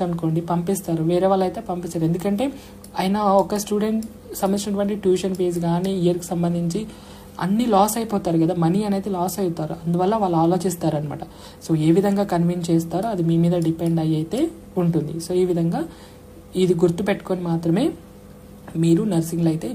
అనుకోండి పంపిస్తారు వేరే వాళ్ళు అయితే పంపిస్తారు ఎందుకంటే ఆయన ఒక స్టూడెంట్ సంబంధించినటువంటి ట్యూషన్ ఫీజ్ కానీ ఇయర్కి సంబంధించి అన్ని లాస్ అయిపోతారు కదా మనీ అనేది లాస్ అవుతారు అందువల్ల వాళ్ళు ఆలోచిస్తారనమాట సో ఏ విధంగా కన్విన్స్ చేస్తారో అది మీ మీద డిపెండ్ అయ్యి అయితే ఉంటుంది సో ఈ విధంగా ఇది గుర్తుపెట్టుకొని మాత్రమే మీరు నర్సింగ్లో అయితే